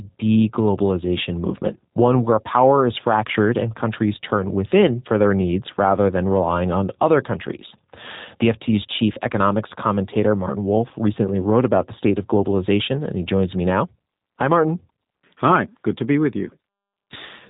deglobalization movement, one where power is fractured and countries turn within for their needs rather than relying on other countries. The FT's chief economics commentator, Martin Wolf, recently wrote about the state of globalization, and he joins me now. Hi, Martin. Hi, good to be with you.